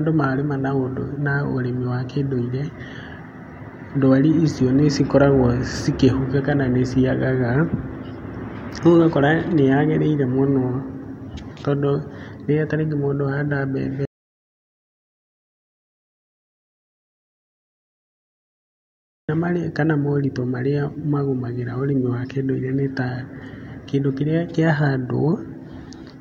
andũ marĩma na ũrĩmi wa kĩndũire, ndwari icio nĩ cikoragwo cikĩhukio kana nĩ ciagaga. Ũguo ũgakora nĩ yagĩrĩire mũno, tondũ rĩrĩa tarĩngĩ mũndũ ahanda mbembe, maria kana moritũ marĩa magũmagĩra ũrĩmi wa kĩndũire nĩ ta, kĩndũ kĩrĩa kĩahandwo